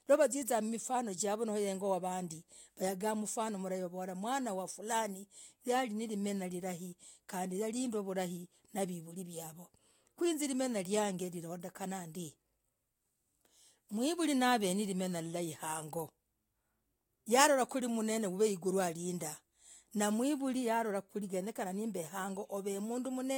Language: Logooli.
no vazia mlifano javoo no heng'oo yavandii wavolah mwana wafulani yalinamenyah lilahii kandii yalindwah vulai navivili vavoo kwii hinz limenyah liang lilokanah ndii mvvli naven nalimenyah lilai hang'oo navuli nalora kwi genyekana nimb mb hang'oo ulolah mduu mnene